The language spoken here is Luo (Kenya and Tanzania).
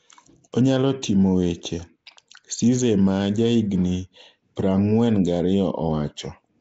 Onyalo timo weche,"Cisse ma jahigni prang'uen gariyo owacho.